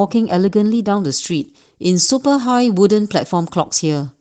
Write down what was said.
walking elegantly down the street in super high wooden platform clogs here